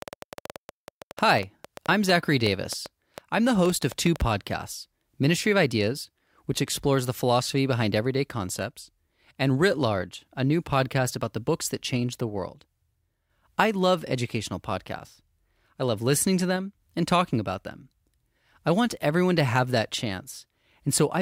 Hi, I'm Zachary Davis. I'm the host of two podcasts Ministry of Ideas, which explores the philosophy behind everyday concepts, and Writ Large, a new podcast about the books that changed the world. I love educational podcasts. I love listening to them and talking about them. I want everyone to have that chance, and so I've